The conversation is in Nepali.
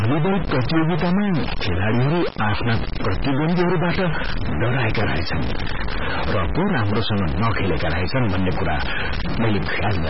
भलिबल प्रतियोगितामा खेलाडीहरू आफ्ना प्रतिद्वन्द्वीहरूबाट डराएका रहेछन् र पो राम्रोसँग नखेलेका रहेछन् भन्ने कुरा मैले ख्याल